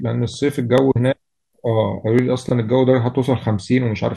لأن الصيف الجو هناك اه قالوا لي أصلا الجو درجة هتوصل 50 ومش عارف